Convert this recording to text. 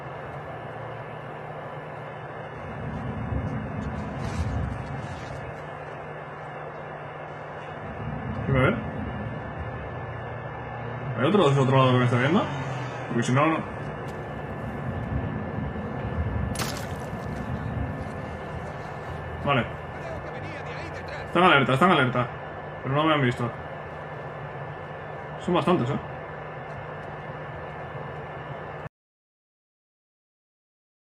otro, es otro lado que me está viendo. Porque si no, no... Vale. Están alerta, están alerta. Pero no me han visto. Son bastantes, ¿eh?